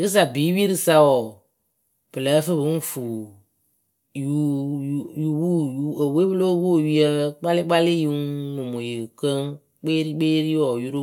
rɨkɨsa bipirǝ sa wǝǝ pɨ lǝ́ǝ fɨ pɨŋ fuu epǝ we pɨ lóo puu oyuyǝ kpalɩkpalɩ yɨŋ mumu yɨ kǝŋ kpeerikpeeri wǝǝ